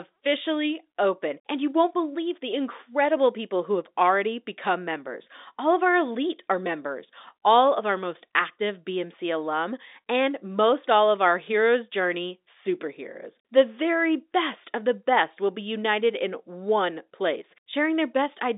officially open, and you won't believe the incredible people who have already become members. All of our elite are members, all of our most active BMC alum, and most all of our heroes' Journey superheroes. The very best of the best will be united in one place, sharing their best